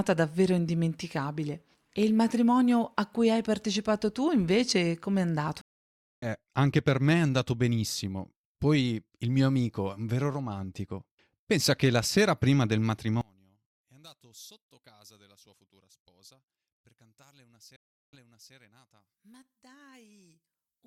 davvero indimenticabile. E il matrimonio a cui hai partecipato tu, invece, com'è andato? Beh, anche per me è andato benissimo. Poi il mio amico, un vero romantico, pensa che la sera prima del matrimonio è andato sotto casa della sua futura sposa per cantarle una serenata. Ma dai!